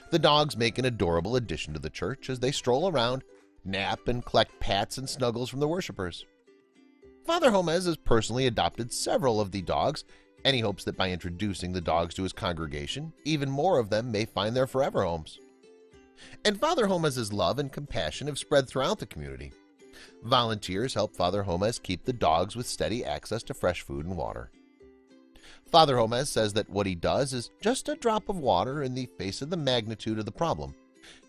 The dogs make an adorable addition to the church as they stroll around, nap, and collect pats and snuggles from the worshippers. Father Gomes has personally adopted several of the dogs, and he hopes that by introducing the dogs to his congregation, even more of them may find their forever homes. And Father Gomes's love and compassion have spread throughout the community. Volunteers help Father Gomes keep the dogs with steady access to fresh food and water. Father Gomes says that what he does is just a drop of water in the face of the magnitude of the problem